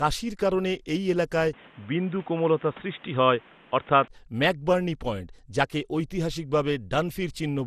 কাশির কারণে এই এলাকায় বিন্দু কোমলতা সৃষ্টি হয় ম্যাকবার্নি পয়েন্ট, যাকে ঐতিহাসিকভাবে ডানফির চিহ্ন